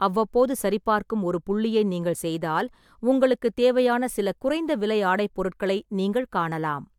அவ்வப்போது சரிபார்க்கும் ஒரு புள்ளியை நீங்கள் செய்தால், உங்களுக்குத் தேவையான சில குறைந்த விலை ஆடை பொருட்களை நீங்கள் காணலாம்.